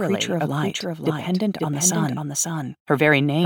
literally a creature of light, dependent on the sun. Her very name